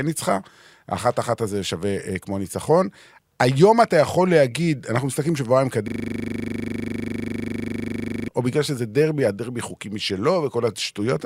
ניצחה. האחת-אחת הזה שווה אה, כמו ניצחון. היום אתה יכול להגיד, אנחנו מסתכלים שבועיים קדימה, או בגלל שזה דרבי, הדרבי חוקי משלו וכל השטויות